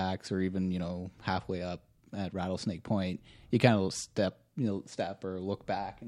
Dax, or even you know halfway up at Rattlesnake Point, you kind of step, you know, step or look back, and